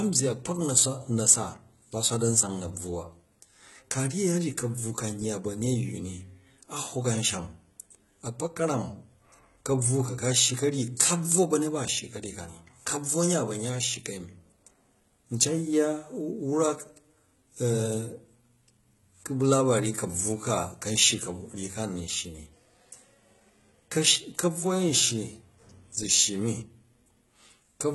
n byyi a̱kpa̱k na̱na a̱ swat a̱n sang na̱bvu ba, ka ryyi yan ji ka̱bvu kan yya bu̱ a̱nyeyyu ni a hwok a̱msahm. A̱kpak ka̱ryan ka̱bviu ku ka shyi ka̱ryyi ka bvwo ba̱nyet ba a shyi ka̱ryyi ka ni ka bvwo a̱nya ba̱ a̱nya a̱ shyi kayemi, n cat yya, wrak, kubu labau ka̱bvu ka a̱ kam shyi ka̱ryyi ka u nun shyi ni, ka̱bvu a̱ yin shyi za shyi mi,